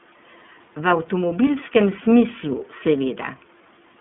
V avtomobilskem smislu seveda.